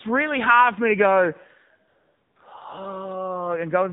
really hard for me to go, oh, and go and see